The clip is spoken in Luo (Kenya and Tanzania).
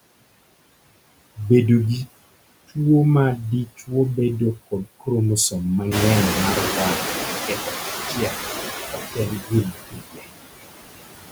Bedo gi tuwo ma dichwo bedo kod kromosom mang'eny mar Y e ot achiel ok en gima pile.